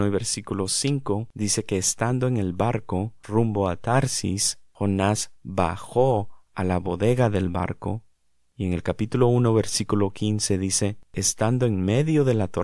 y versículo 5 dice que estando en el barco rumbo a Tarsis, Jonás bajó a la bodega del barco. Y en el capítulo 1, versículo 15 dice, estando en medio de la